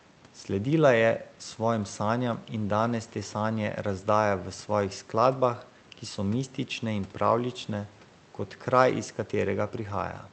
Sledila je svojim sanjam in danes te sanje razdaja v svojih skladbah, ki so mistične in pravljične, kot kraj, iz katerega prihaja.